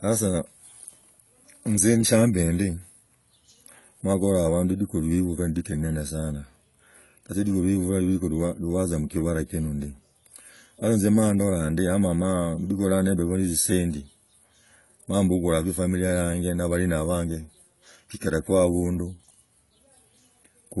Sasa imbe mshamba enali wakalaa abandu imbekho indiku inene sana. Ibbaa idiku yuwaza mukibala kino ndimanzi emala ndala ndi lidiki lia mbiku ni tzisendi mala mbugulaka eramilia yanje na abalina abonje kukileko abandu,